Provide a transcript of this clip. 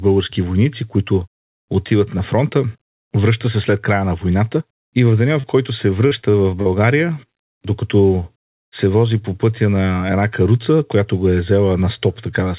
български войници, които отиват на фронта, връща се след края на войната и в деня, в който се връща в България, докато се вози по пътя на една каруца, която го е взела на стоп, така да